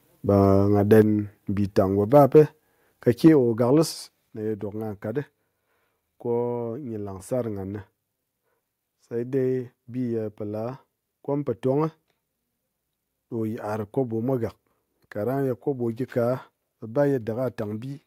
ɓe gha ɗen mbitang ngo bab kake o gaklɨs neye dok gha kat ko nyi lang sar ghán saidai biye pola ko mun po tong ɗo yit'ar kobo mwa gak, káɗang yit'ar kobo mwa gyi ka ɓe ba yada ka tang bi